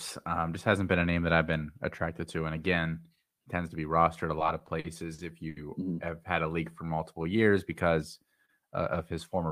Um, just hasn't been a name that I've been attracted to, and again, tends to be rostered a lot of places if you mm-hmm. have had a league for multiple years because uh, of his former